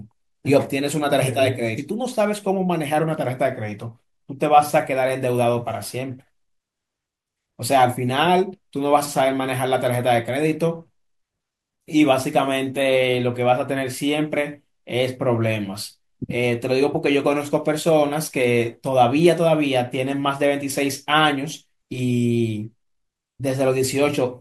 y obtienes una tarjeta de crédito, si tú no sabes cómo manejar una tarjeta de crédito, tú te vas a quedar endeudado para siempre. O sea, al final, tú no vas a saber manejar la tarjeta de crédito y básicamente lo que vas a tener siempre es problemas. Eh, te lo digo porque yo conozco personas que todavía, todavía tienen más de 26 años y desde los 18